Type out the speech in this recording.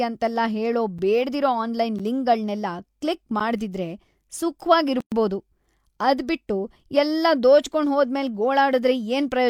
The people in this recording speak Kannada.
ಅಂತೆಲ್ಲ ಹೇಳೋ ಬೇಡ್ದಿರೋ ಆನ್ಲೈನ್‌ ಲಿಂಕ್‌ಗಳ್ನೆಲ್ಲ ಕ್ಲಿಕ್‌ ಮಾಡ್ದಿದ್ರೆ ಸುಖವಾಗ್‌ ಇರ್ಬೋದು. ಅದ್ಬಿಟ್ಟು ಎಲ್ಲ ದೋಚ್ಕೊಂಡ್‌ ಹೋದ್ಮೇಲ್ ಗೋಳಾಡುದ್ರೆ ಏನ್‌